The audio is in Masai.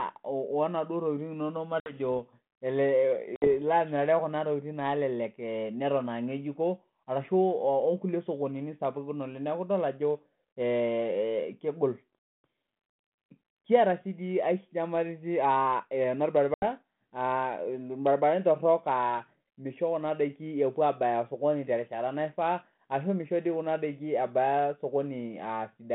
ilo amirare kuna tokitin nelelek aa neton aa ngejuko ashu onkukie sokonini sapukin kiata si nyamalitin torok aa kisho kuna dakin epuo abaya osokoni atan